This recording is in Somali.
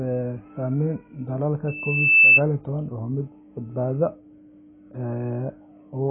saameynta tallaalka COVID-19 waa mid